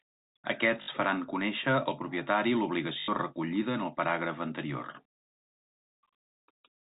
Aquests faran conéixer al propietari l'obligació recollida en el paràgraf anterior.